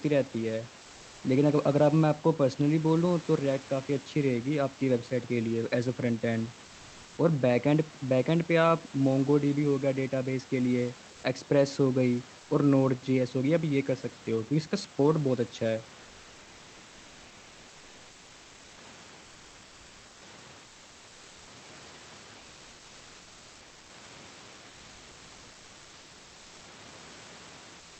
रहती है लेकिन अगर अगर आप मैं आपको पर्सनली बोलूँ तो रिएक्ट काफ़ी अच्छी रहेगी आपकी वेबसाइट के लिए एज अ फ्रंट एंड और बैक एंड बैक एंड पे आप मोंगो डीबी हो गया डेटाबेस के लिए एक्सप्रेस हो गई और नोड जेएस हो गई आप ये कर सकते हो क्योंकि इसका सपोर्ट बहुत अच्छा है